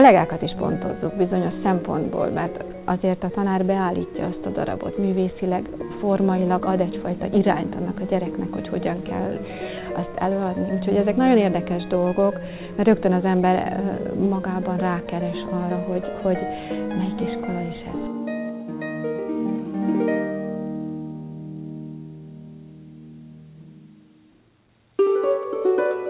kollégákat is pontozzuk bizonyos szempontból, mert azért a tanár beállítja azt a darabot művészileg, formailag ad egyfajta irányt annak a gyereknek, hogy hogyan kell azt előadni. Úgyhogy ezek nagyon érdekes dolgok, mert rögtön az ember magában rákeres arra, hogy, hogy melyik iskola is ez.